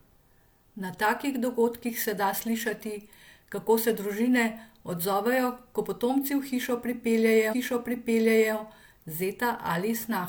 Na takih dogodkih se da slišati, kako se družine odzovejo, ko potomci v hišo pripeljejo zeta ali snaho.